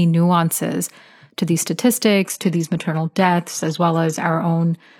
nuances to these statistics, to these maternal deaths, as well as our own